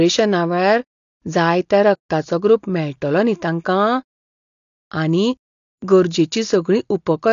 ऑपरेशनावेळार जाय त्या रगताचो ग्रूप मेळटलो न्ही तांकां? आनी गरजेचीं सगळीं उपकरणां